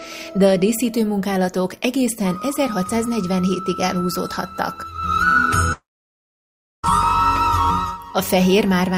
de a díszítő munkálatok egészen 1647-ig elhúzódhattak. A fehér